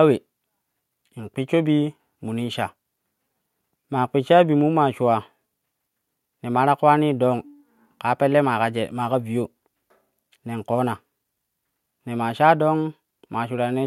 we in kpisho bi munin sh maa kpisha bi mun maa shuwa, ne maa ta ƙowanii dong, ƙaa pelle maa kaje maa ka viyo nen ƙona, ne maa sha dong maa shuran ye ne